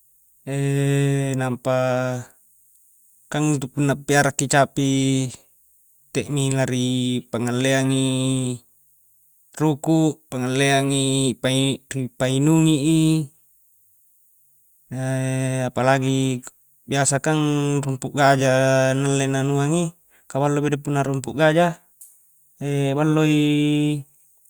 nampa kang intu punna a'piara ki capi nte'mi la ri pangngalleang i ruku' pangalleang i pai-ri painungi i apalagi biasa kang rumpu'gaja na alle na anuang i ka ballo bede' punna rumpu gaja ballo i